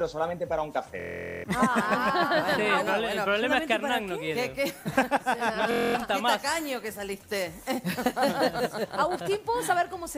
solamente para un café, Ah, sí, el problema es que Hernán no quiere. no le aguanta qué más. tacaño que saliste. Agustín, ¿puedo saber cómo se